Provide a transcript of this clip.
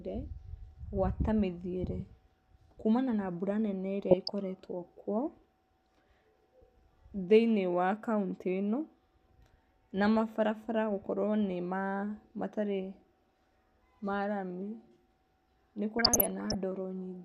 gwata mĩthiĩre. Kumana na mbura nene ĩrĩa ĩkoretwo kwo thĩ~inĩ wa kautĩ ĩno na ma barabara gũkorwo matarĩ marami nĩkuragĩa na ndoro nyingĩ